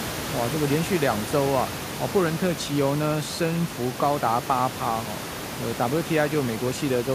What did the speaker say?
哇，这个连续两周啊，哦，布伦特汽油呢升幅高达八趴哈，呃，WTI 就美国西德州